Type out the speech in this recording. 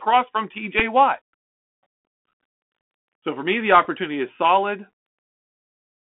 across from TJ Watt. So for me, the opportunity is solid.